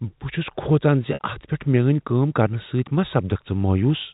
بہ چھُس کھوژان زِ اتھ پیٹھ میٲنۍ کٲم کرِنہ سۭتۍ ما سپدِکھ ژٕ مایوس۔